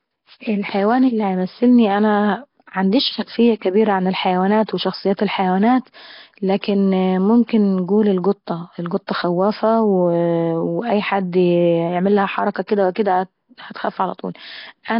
الحيوان اللي بيمثلنيانا معنديش خلفية كبيرة عن الحيوانات، وشخصيات الحيوانات لكن ممكن انقول القطة، القطة خوافة واي حد يعملها حركة اكديه ولا كديه عتخاف على طول.